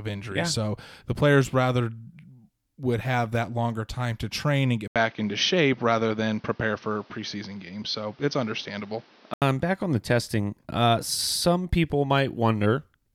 of injury yeah. so the players rather would have that longer time to train and get back into shape rather than prepare for preseason games. So it's understandable. Um, back on the testing, uh, some people might wonder